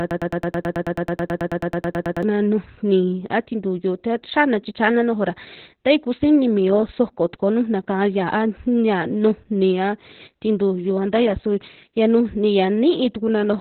tukuna nujuni a tintuyu ta xiana tichiana nujuo ra, tai kusini mio soko tukuo nujuna'ka a ya, aa ya nujuni a tintuyu antaya suu, yia nujuni yia ni'i tukuna